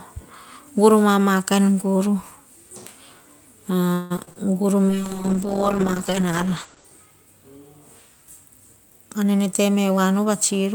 guru mama kain guru, guru meo bor, ma kain ar. Pa nene teme voava tsiroe,